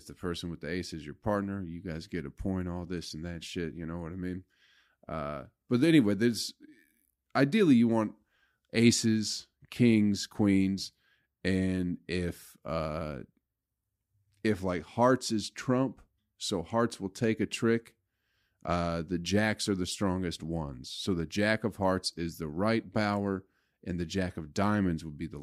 if the person with the ace is your partner, you guys get a point, all this and that shit. You know what I mean? Uh, but anyway, there's ideally you want aces, kings, queens, and if uh, if like hearts is trump, so hearts will take a trick uh, the jacks are the strongest ones. So the jack of hearts is the right bower, and the jack of diamonds would be the